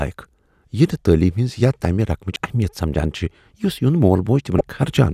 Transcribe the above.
لایق یتھہٕ تعلیمہِ ہنز یا تمہِ رقمچہِ اہمیت سمجان چھِ یُس تِہُند مول موج تِمن پیٹھ خرچان